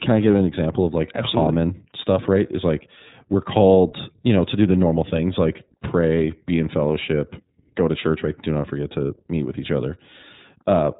can I give an example of like absolutely. common stuff? Right, is like we're called, you know, to do the normal things like pray, be in fellowship, go to church. Right, do not forget to meet with each other. Uh,